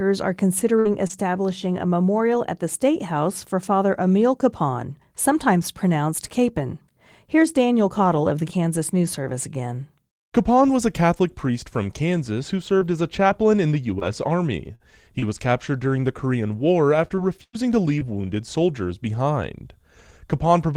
are considering establishing a memorial at the State House for Father Emil Kapaun, sometimes pronounced Kapaun. Here's Daniel Caudle of the Kansas News Service again. Kapaun was a Catholic priest from Kansas who served as a chaplain in the U.S. Army. He was captured during the Korean War after refusing to leave wounded soldiers behind. Kapaun